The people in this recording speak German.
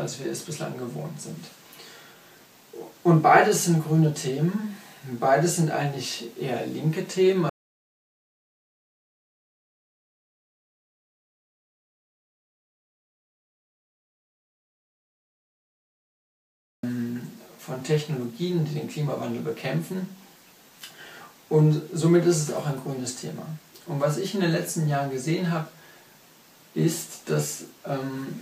als wir es bislang gewohnt sind. Und beides sind grüne Themen, Beides sind eigentlich eher linke Themen, ähm, von Technologien, die den Klimawandel bekämpfen. Und somit ist es auch ein grünes Thema. Und was ich in den letzten Jahren gesehen habe, ist, dass ähm,